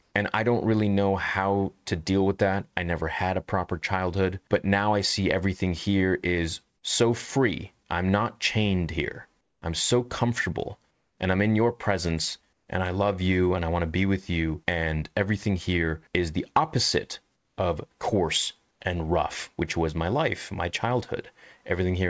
And I don't really know how to deal with that. I never had a proper childhood. But now I see everything here is so free. I'm not chained here. I'm so comfortable. And I'm in your presence. And I love you. And I want to be with you. And everything here is the opposite of coarse and rough, which was my life, my childhood. Everything here